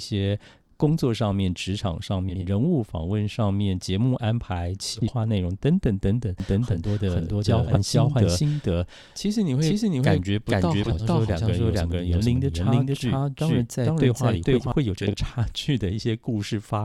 些工作上面、职场上面、人物访问上面、节目安排、企划内容等等等等很多的交换心得。其实你会感觉不到，好像说两个人有什么年龄的差距。当然，在对话里会会有这个差距的一些故事发